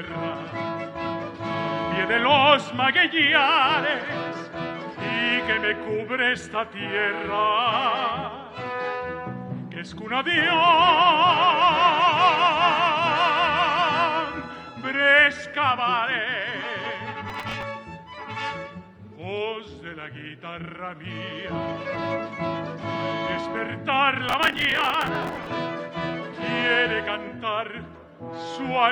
sierra, pie de los magallanes y que me cubre esta tierra, que es cuna de hombres Voz de la guitarra mía, despertar la mañana, quiere su